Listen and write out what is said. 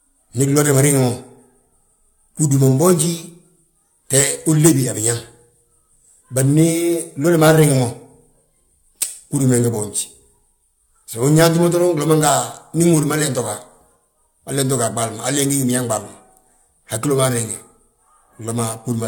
Ndi glodi ma riŋi mo, bgúudi ma mboonji, te unlébi a biñaŋ. Bari ndi glodi maa riŋ mo, bgúudi be nge bboonj so ndu yaanti mo glodi ma nto ndi nŋóodi mo halla into ga, halla into ga a ɓaali ma, halla ingí ngi biñaŋ ɓaali ma, haggilo maa rriŋe, glo ma bgúudi maa